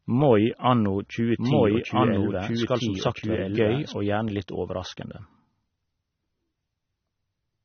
Moi anno 2010 og 2011 skal som sagt være gøy, og gjerne litt overraskende.